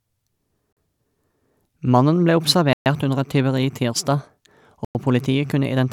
Mannen ble observert under et tyveri tirsdag og politiet kunne